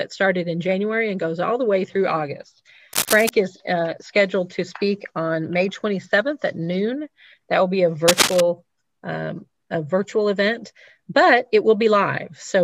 that started in January and goes all the way through August. Frank is uh, scheduled to speak on May 27th at noon. That will be a virtual um, a virtual event, but it will be live. So